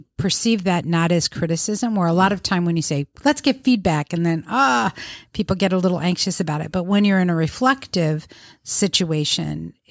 perceive that not as criticism, where a lot of time when you say, let's get feedback, and then, ah, people get a little anxious about it. But when you're in a reflective situation,